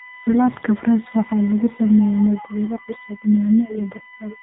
Salad Caprese waxaa lagu sameeyay mozzarella cusub, yaanyo iyo basil.